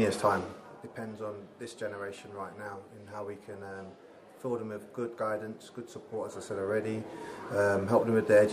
years' time? Depends on this generation right now and how we can um, fill them with good guidance, good support, as I said already um, help them with their